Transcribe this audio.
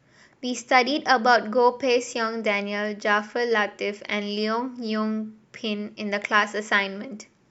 we studied about Goh Pei Siong Daniel Jaafar Latiff and Leong Yoon Pin in the class assignment